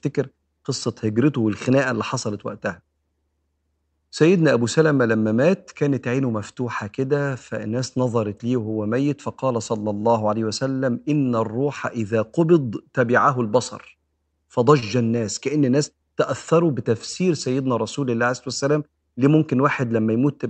تفتكر قصة هجرته والخناقة اللي حصلت وقتها سيدنا أبو سلمة لما مات كانت عينه مفتوحة كده فالناس نظرت ليه وهو ميت فقال صلى الله عليه وسلم إن الروح إذا قبض تبعه البصر فضج الناس كأن الناس تأثروا بتفسير سيدنا رسول الله عليه الصلاة والسلام ليه ممكن واحد لما يموت تبقى